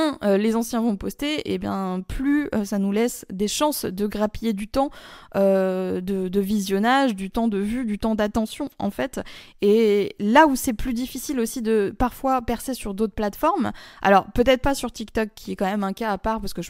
euh, les anciens vont poster, et eh bien plus euh, ça nous laisse des chances de grappiller du temps euh, de, visionnage, du temps de vue, du temps d'attention en fait. Et là où c'est plus difficile aussi de parfois percer sur d'autres plateformes, alors peut-être pas sur TikTok qui est quand même un cas à part parce que je